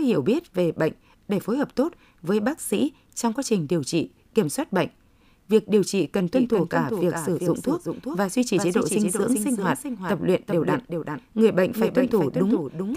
hiểu biết về bệnh để phối hợp tốt với bác sĩ trong quá trình điều trị, kiểm soát bệnh. Việc điều trị cần tuân thủ cả việc sử dụng thuốc và duy trì chế độ dinh dưỡng, sinh hoạt, tập luyện đều đặn – người bệnh phải tuân thủ đúng